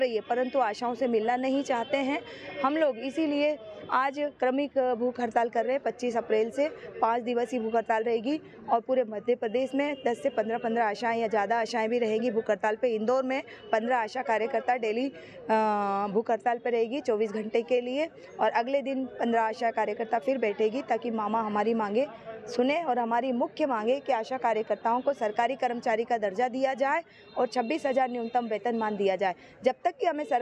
रही है परंतु आशाओं से मिलना नहीं चाहते हैं हम लोग इसीलिए आज क्रमिक भूख हड़ताल कर रहे हैं पच्चीस अप्रैल से पाँच दिवसीय भूख हड़ताल रहेगी और पूरे मध्य प्रदेश में दस से पंद्रह पंद्रह आशाएँ या ज़्यादा आशाएँ भी रहेगी भूख हड़ताल पर इंदौर में पंद्रह आशा कार्यकर्ता डेली भूख हड़ताल पर रहेगी चौबीस घंटे के लिए और अगले दिन पंद्रह आशा कार्यकर्ता फिर बैठेगी ताकि मामा हमारी मांगे सुने और हमारी मुख्य मांगे कि आशा कार्यकर्ताओं को सरकारी कर्मचारी का दर्जा दिया जाए और छब्बीस हज़ार न्यूनतम वेतनमान दिया जाए जब तक कि हमें